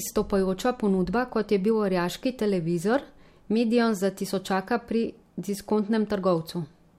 izstopajoča ponudba, kot je bil orjaški televizor medion za tisočaka pri diskontnem trgovcu.